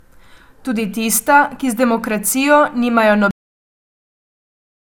Tudi tista, ki z demokracijo nimajo